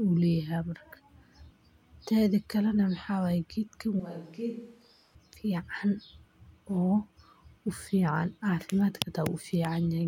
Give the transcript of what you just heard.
ayu leyaha tedakale waxa waye geedkan wa geed fican oo ufican cafimadka hata wuuficanyahay